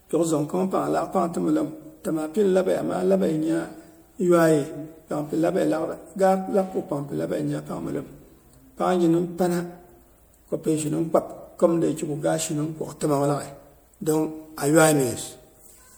pyok zongkong pang laaik pang ti milem, ta maa pin laɓe ama laɓe nya yuaiye, pangpi laɓe lak ga gilak kuk pangpi labe nya pang milem. Pangnyinu, panako peishinung kpap komdei kigu ga shinung kogi təmawu laghai dong a yuai myes